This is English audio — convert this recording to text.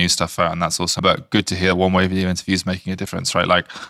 new stuff out. And that's awesome. But good to hear one way video interviews making a difference, right? Like,